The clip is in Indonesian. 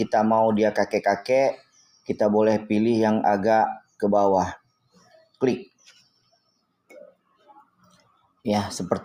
kita mau dia kakek-kakek kita boleh pilih yang agak ke bawah klik ya seperti